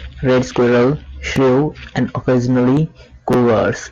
red squirrel, shrew and occasionally cougers.